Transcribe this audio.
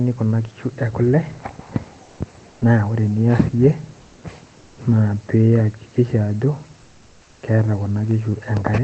kuna kishu ekule naa ore eniyas iyie naa piyakikisha ajo keeta kuna kishu enkare